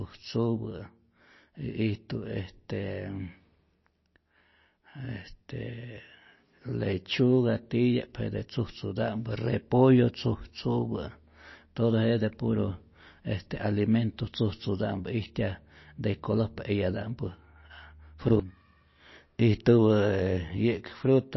tzujtzupä y ijtu estee estee lechuga titya'p jete tzujtzuta'mpä, repollo tzujtzupä, todo jete puro este alimento tzujtzuta'mpä, ijtyaj de color pe eyata'mpä frut, ijtupä yä'k fruta